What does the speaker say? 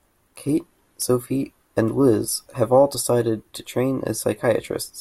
Kate, Sophie and Liz have all decided to train as psychiatrists.